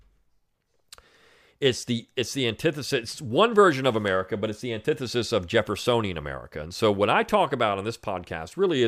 It's the it's the antithesis. It's one version of America, but it's the antithesis of Jeffersonian America. And so, what I talk about on this podcast really